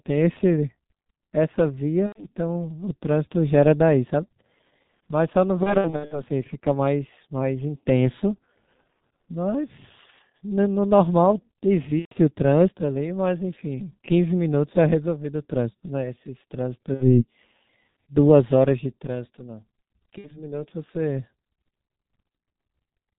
tem esse essa via, então o trânsito gera daí, sabe? Mas só no verão mesmo, assim, fica mais, mais intenso. Mas no, no normal existe o trânsito ali, mas enfim, 15 minutos é resolvido o trânsito, né? Esses trânsito duas horas de trânsito, não. quinze minutos você.